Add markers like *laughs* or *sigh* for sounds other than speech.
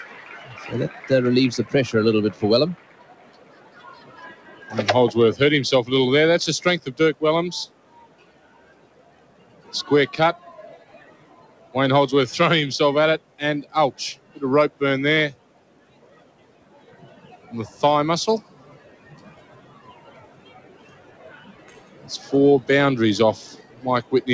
So that uh, relieves the pressure a little bit for Wellham. And Holdsworth hurt himself a little there. That's the strength of Dirk Wellham's. Square cut. Wayne Holdsworth *laughs* throwing himself at it, and ouch, bit of rope burn there. And the thigh muscle. It's four boundaries off Mike Whitney's